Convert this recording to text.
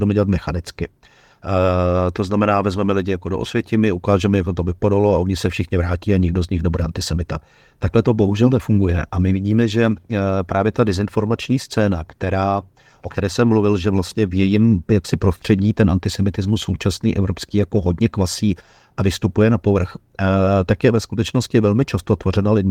budeme dělat mechanicky. Uh, to znamená, vezmeme lidi jako do Osvětimi, ukážeme, jak to vypadalo a oni se všichni vrátí a nikdo z nich nebude antisemita. Takhle to bohužel nefunguje a my vidíme, že uh, právě ta dezinformační scéna, která o které jsem mluvil, že vlastně v jejím jaksi prostředí ten antisemitismus současný evropský jako hodně kvasí a vystupuje na povrch, uh, tak je ve skutečnosti velmi často tvořena lidmi,